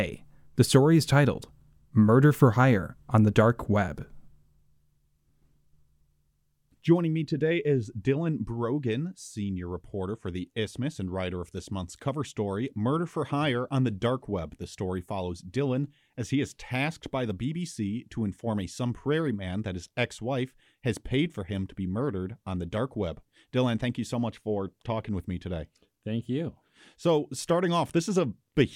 today. The story is titled Murder for Hire on the Dark Web. Joining me today is Dylan Brogan, senior reporter for the Isthmus and writer of this month's cover story, Murder for Hire on the Dark Web. The story follows Dylan as he is tasked by the BBC to inform a Sun Prairie man that his ex wife has paid for him to be murdered on the dark web. Dylan, thank you so much for talking with me today. Thank you. So, starting off, this is a